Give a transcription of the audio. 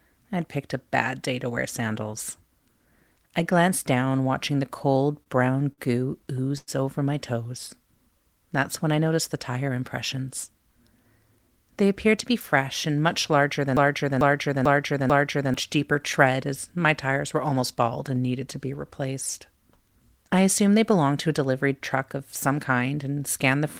I'd picked a bad day to wear sandals. I glanced down, watching the cold brown goo ooze over my toes. That's when I noticed the tire impressions. They appeared to be fresh and much larger than much deeper tread, as my tires were almost bald and needed to be replaced. I assume they belonged to a delivery truck of some kind and scanned the